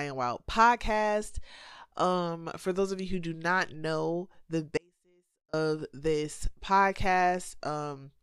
Am Wiild podcast. Um, for those of you who do not know the of this podcast, um,